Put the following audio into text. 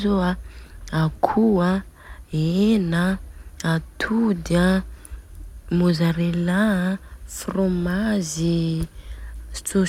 zô a, akoho an de hena an, atody an, môzarela an, frômazy i,